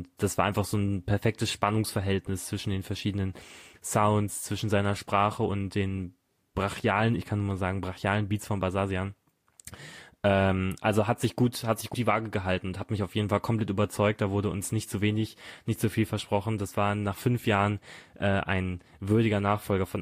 das war einfach so ein perfektes Spannungsverhältnis zwischen den verschiedenen Sounds, zwischen seiner Sprache und den brachialen, ich kann nur mal sagen, brachialen Beats von Basasian. Ähm, also hat sich gut, hat sich gut die Waage gehalten und hat mich auf jeden Fall komplett überzeugt. Da wurde uns nicht zu wenig, nicht zu viel versprochen. Das war nach fünf Jahren äh, ein würdiger Nachfolger von